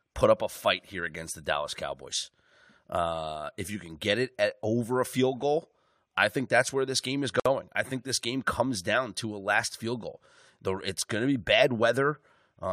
put up a fight here against the Dallas Cowboys. Uh, if you can get it at over a field goal, I think that's where this game is going. I think this game comes down to a last field goal. Though it's going to be bad weather. Um,